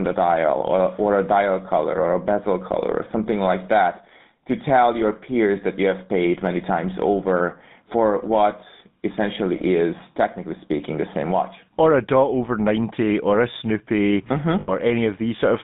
the dial, or, or a dial color, or a bezel color, or something like that, to tell your peers that you have paid many times over for what essentially is, technically speaking, the same watch. Or a dot over 90, or a Snoopy, mm-hmm. or any of these sort of